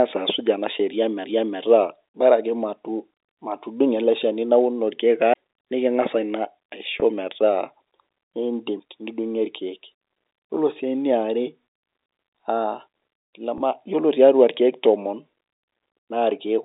asuj ena sheria metaa bora ake matudungo ele shani naun irkeek niking'as ina aisho metaa idim nidung'ie irkeek. ore sii eniare aaaiyiolo tiatua irkeek tomon naa irkeek